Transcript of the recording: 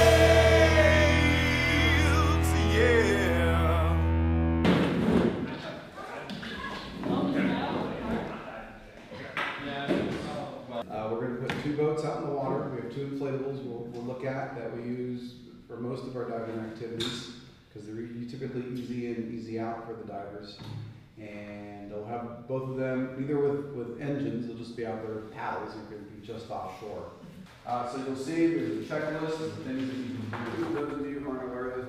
we're going to put two boats out in the water. We have two inflatables we'll look at that we use for most of our diving activities because they're typically easy in, easy out for the divers. And they'll have both of them either with, with engines, they'll just be out there with paddles and will be just offshore. Uh, so you'll see there's a checklist of things that you can do. For those of you who aren't aware,